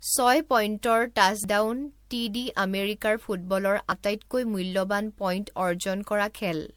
ছয় পইণ্টৰ টাচডাউন টি ডি আমেৰিকাৰ ফুটবলৰ আটাইতকৈ মূল্যৱান পইণ্ট অৰ্জন কৰা খেল।